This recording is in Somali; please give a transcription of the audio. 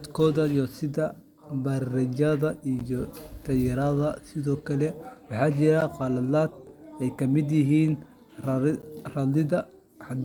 badqabkooda sida bareegyada iyo taayirrada. Sidoo kale, waxaa jira qaladaad ay ka mid yihiin raridda